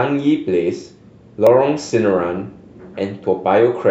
Stangee Place Lorong Sinaran and Toa Payoh